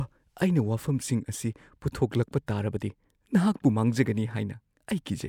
ꯑꯩꯅ ꯋꯥꯐꯝꯁꯤꯡ ꯑꯁꯤ ꯄꯨꯊꯣꯛꯂꯛꯄ ꯇꯥꯔꯕꯗꯤ ꯅꯍꯥꯛꯄꯨ ꯃꯥꯡꯖꯒꯅꯤ ꯍꯥꯏꯅ ꯑꯩ ꯀꯤꯖꯩ꯫